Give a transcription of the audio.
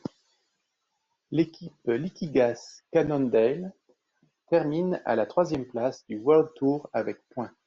L'équipe Liquigas-Cannondale termine à la troisième place du World Tour avec points.